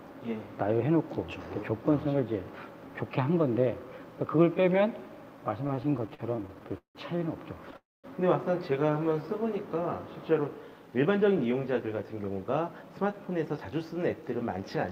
예. 나열해 놓고 그 조건성을 이제 좋게 한 건데 그러니까 그걸 빼면 말씀하신 것처럼 그 차이는 없죠 근데 막상 제가 한번 써보니까 실제로 일반적인 이용자들 같은 경우가 스마트폰에서 자주 쓰는 앱들은 많지